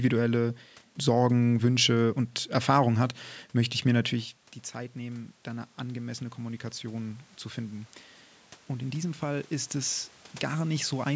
individuelle Sorgen, Wünsche und Erfahrung hat, möchte ich mir natürlich die Zeit nehmen, da eine angemessene Kommunikation zu finden. Und in diesem Fall ist es gar nicht so